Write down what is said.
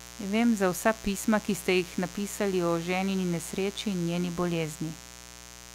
Vem za vsa pisma, ki ste jih napisali o ženini nesreči in njeni bolezni.